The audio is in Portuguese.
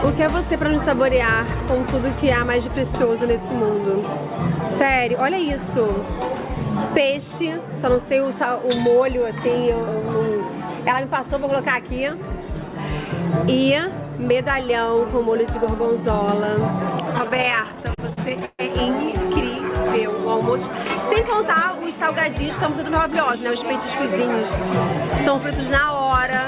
O que é você para nos saborear com tudo que há mais de precioso nesse mundo? Sério, olha isso. Peixe, só não sei o, o molho, assim, ela me passou, vou colocar aqui. E medalhão com molho de gorgonzola. Roberta, você é incrível o almoço. Sem contar os salgadinhos, estão tudo maravilhosos, né? Os petiscozinhos. São frutos na hora.